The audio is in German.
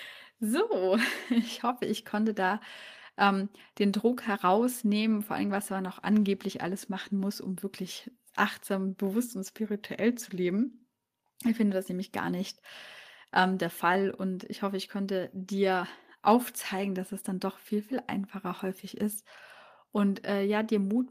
so, ich hoffe, ich konnte da ähm, den Druck herausnehmen, vor allem was man noch angeblich alles machen muss, um wirklich achtsam, bewusst und spirituell zu leben. Ich finde das nämlich gar nicht ähm, der Fall und ich hoffe, ich konnte dir aufzeigen, dass es dann doch viel, viel einfacher häufig ist und äh, ja, dir Mut